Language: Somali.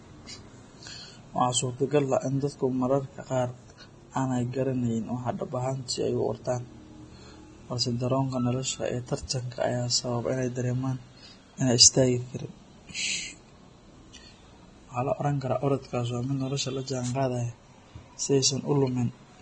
Waxaa suurtagal ah in dadku mararka qaar aanay garanayn waxa dhab ahaantii ay u ordayaan, balse dareenka nolosha ee tartanka leh ayaa sababa inay dareemaan in aanay istaagi karin. Waxaa la oran karaa orodkaas waa mid nolosha la jaanqaadaya si aysan u lumin